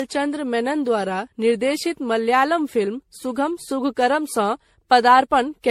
बालचन्द्र मेनन द्वारा निर्देशित मलयालम फिल्म सुघम सुघकरमसँ पर्दापण